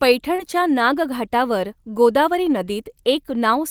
पैठणच्या नागघाटावर गोदावरी नदीत एक नाव